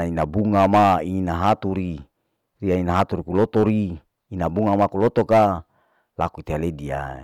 inda bunga ma ina haturi, ruya ina hatur pulotori. ina bunga laku ipoloto ka laku ite aledia.